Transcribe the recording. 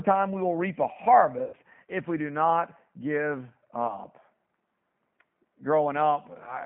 time we will reap a harvest if we do not give up growing up,